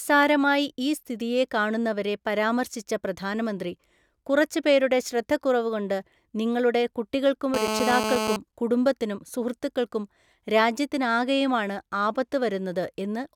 നിസ്സാരമായി ഈ സ്ഥിതിയെ കാണുന്നവരെ പരാമര്‍ശിച്ച പ്രധാനമന്ത്രി, കുറച്ചുപേരുടെ ശ്രദ്ധക്കുറവുകൊണ്ട് നിങ്ങളുടെ കുട്ടികള്‍ക്കും രക്ഷിതാക്കള്‍ക്കും കുടുംബത്തിനും സുഹൃത്തുക്കള്‍ക്കും രാജ്യത്തിനാകെയുമാണ് ആപത്ത് വരുന്നത് എന്ന്